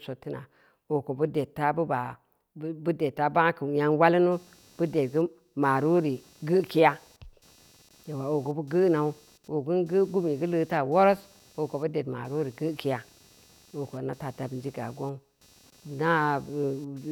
sottina oo ko bud ed taa bub a bud ed ta bangna keu nyeng walinneu bud ed geu malori geu keya, gam oo geu bu geu nou, oo geu n geu vigeu gu leu taa wores, oo ko bu ded malori geu’ keya, oo ko n da taa tabm ziga gong, ina hmm